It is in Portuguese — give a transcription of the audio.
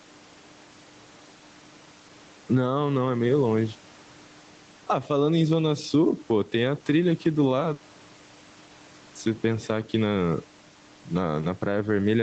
Não, não, é meio longe. Ah, falando em Zona Sul, pô, tem a trilha aqui do lado. Se pensar aqui na, Na, na Praia Vermelha,